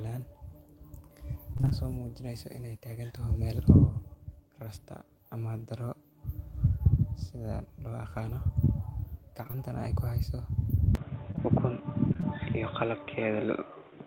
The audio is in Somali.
yeelaan. Taaso muujinayso inay taagentaho meel oo rasta ama daro sida loo aqano gacantana ay ku hayso ukun iyo qalabkeeda. Ukunta